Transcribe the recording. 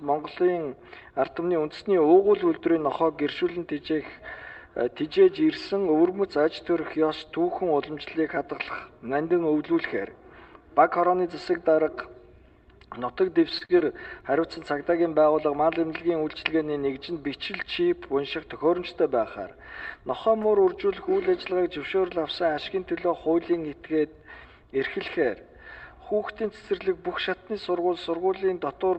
Монголын ард түмний үндэсний уугуул үйлдвэрийн нохоо гэршүүлэн тэжээх э, тижээж ирсэн өвөрмөц аж төрөх ёс түүхэн уламжлалыг хадгалах нандин өвлүүлэхээр баг хорооны засаг дарга Нутаг дэвсгэр хариуцсан цагдаагийн байгууллага мал эмнэлгийн үйлчилгээний нэгжинд бичил чип унших төхөөрөмжтэй байхаар нохоомор үржүүлэх үйл ажиллагааг зөвшөөрөл авсан ашгийн төлөө хуулийн этгээд эрхлэхээр хүүхдийн цэцэрлэг бүх шатны сургууль сургуулийн дотор